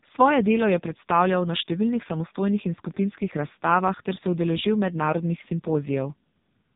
Svoje delo je predstavljal na številnih samostojnih in skupinskih razstavah ter se udeležil mednarodnih simpozijev.